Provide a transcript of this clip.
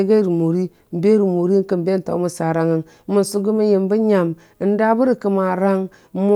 begai rə mori, be rə moriyəng kə be təʊ məsarangəng, mən sʊ gʊmən yəmbə nyam, dabərə kə murang mo